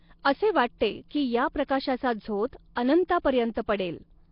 असे वाटते की या प्रकाशाचा झोत अनंतापर्यन्त पडेल.